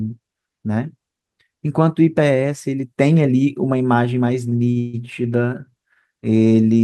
né? Enquanto o IPS, ele tem ali uma imagem mais nítida, ele,